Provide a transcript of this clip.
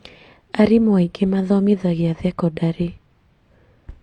Arimũ aingĩ mathomithagĩa thekondarĩ